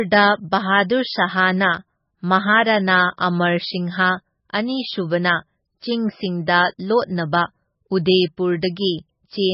ꯕꯍꯥꯗꯨꯔ ꯁꯥꯍꯅ ꯃꯍꯥꯔꯥꯅꯥ ꯑꯃꯔ ꯁꯤꯡꯍ ꯑꯅꯤꯁꯨꯕꯅ ꯆꯤꯡꯁꯤꯡꯗ ꯂꯣꯠꯅꯕ ꯎꯗꯦꯄꯨꯔꯗꯒꯤ